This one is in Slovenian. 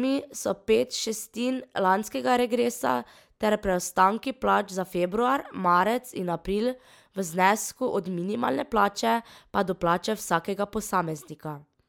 so pet šestin lanskega regresa ter preostanki plač za februar, marec in april v znesku od minimalne plače pa do plače vsakega posameznika.